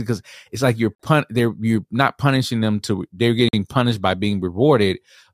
because it's like you're pun they're you're not punishing them to they're getting punished by being rewarded